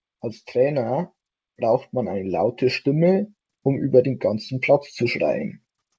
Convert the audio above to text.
Als Trainer braucht man eine laute Stimme, um über den ganzen Platz zu schreien.